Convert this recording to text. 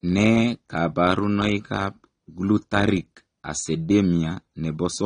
Nee kabarunoikab Glutaric acidemia nebo